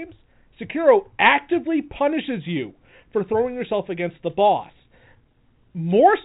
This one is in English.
games, Sekiro actively punishes you for throwing yourself against the boss. More